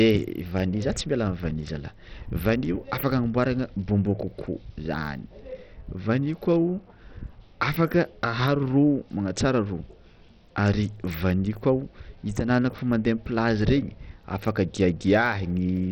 te vanio, zah tsy miala amy vanio zany lah vanio afaka agnamboarana bonbon kôkô, vanio koa afaka aharo rô magnatsara rô ary vanio koa o hitanao ana io kôfa mande plage regny afaka giagiahiny